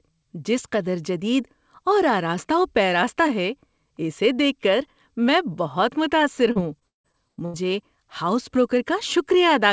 جس قدر جدید اور آراستہ و پیراستہ ہے، اسے دیکھ کر میں بہت متاثر ہوں! مجھے ہاؤس بروکر کا شکریہ ادا